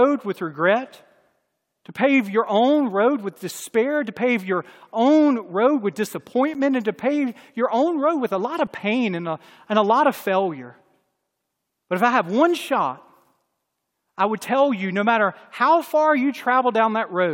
road with regret, to pave your own road with despair, to pave your own road with disappointment, and to pave your own road with a lot of pain and a, and a lot of failure. But if I have one shot I would tell you no matter how far you travel down that road,